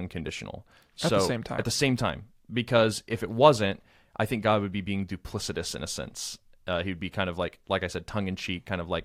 unconditional. At so, the same time. At the same time, because if it wasn't, I think God would be being duplicitous in a sense. Uh, he would be kind of like, like I said, tongue in cheek, kind of like